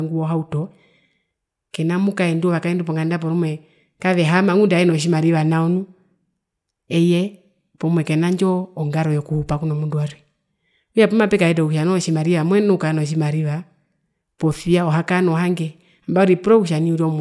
ngwi wohauto kena mukaendu ovakaendu ponganda porumwe kavehaama ngunda aeno tjimariva nao nu eye porumwe kenandjo ngaro yokuhupa pweno mundu warwe okutja opumapekaeta kutja otjimariva mwenene okukaa notjimariva posia ohakaa nohange ambano ripura kutja omurumendu uriri